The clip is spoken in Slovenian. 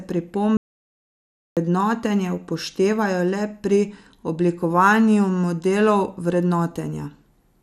pripombe vrednotenje upoštevajo le pri oblikovanju modelov vrednotenja.